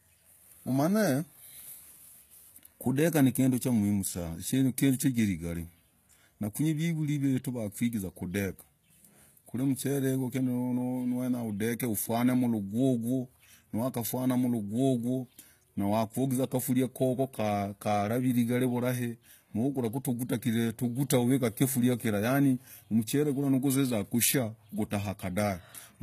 Humany kundekah nikinduu cha mhimm sana chaligali na kwiri vivulii viyetuu wakwigizaa kundekah kulii mchel uguu nonono uwenyah kudekah ufun mlooo gwooguu waka fuanaa mlooo gwooguu nawaogizah kafuria gugungwoo yakulavah vulai mo vugulah ku tugutaakirah yani mchel nokuziah kushiah utakah dahv